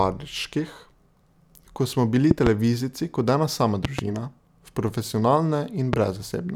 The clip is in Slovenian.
tovariških, ko smo bili televizijci kot ena sama družina, v profesionalne in brezosebne.